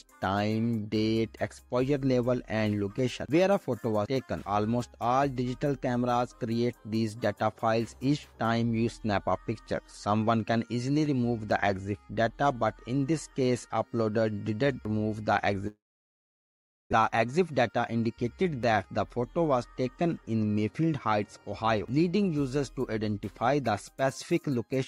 time, date, exposure level and location where a photo was taken. Almost all digital cameras create these data files each time you snap a picture. Someone can easily remove the EXIF data but in this case uploader didn't remove the EXIF the EXIF data indicated that the photo was taken in Mayfield Heights, Ohio, leading users to identify the specific location